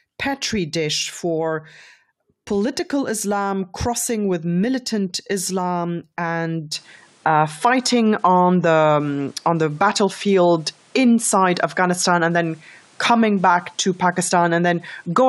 petri dish for political Islam crossing with militant Islam and uh, fighting on the um, on the battlefield inside Afghanistan and then coming back to Pakistan and then going